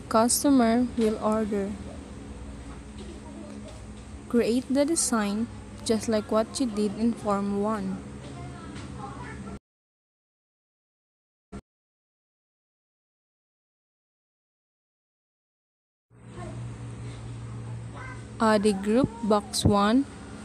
customer will order. Create the design just like what you did in form 1. Add the group box 1,